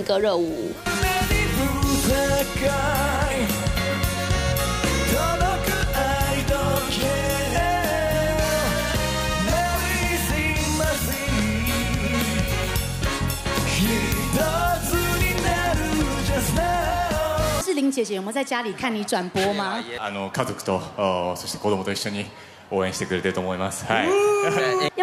劲歌热舞。金姐姐，有没有在家里看你转播吗？あの家族とそして子供と一緒に応援してくれてると思います。はい。要